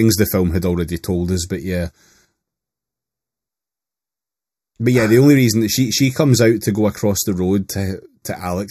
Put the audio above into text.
things the film had already told us, but yeah. But yeah, the only reason that she she comes out to go across the road to to Alex's